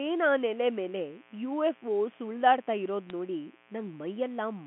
ಸೇನಾನೆಲೆ ಮೇಲೆ ಯು.ಎಫ್.ಒ. ಸುಳ್ದಾಡ್ತಾ ಇರೋದ್ನೋಡಿ ನಂಗ್‌ ಮೈಯೆಲ್ಲ